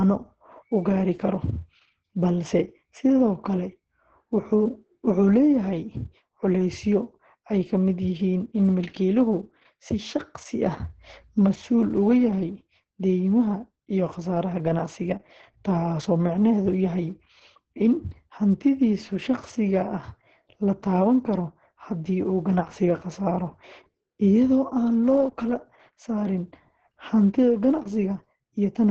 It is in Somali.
u gaari karo, balse sidoo kale wuxuu leeyahay culeysyo ay ka mid yihiin in milkiiluhu si shakhsi ah mas’uul uga yahay deymaha iyo khasaaraha ganacsiga, taasoo micnaheedu yahay in hantidiisa shakhsiga ah la taaban karo haddii uu ganacsigu khasaaro, iyadoo aan loo kala saarin hantida ganacsiga iyo tan